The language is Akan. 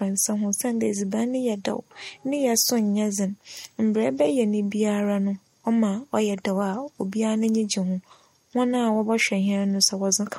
apapransa ho osiandɛ edziban no yɛ dɛw, ne yɛ so nnyɛ dzen. Mbrɛ ebɛyɛ no biara no ͻma ͻyɛ dɛw a obiara n'enyi gye ho. Hͻn a wͻbͻhwɛ hɛn no, sɛ wͻdze ka